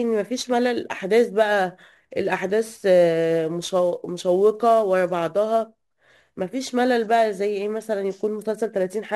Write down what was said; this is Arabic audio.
ان مفيش ملل الاحداث بقى الاحداث آه، مشو- مشوقة ورا بعضها مفيش ملل بقى زي ايه مثلا يكون مسلسل 30